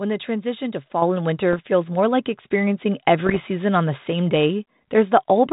When the transition to fall and winter feels more like experiencing every season on the same day, there's the Allbirds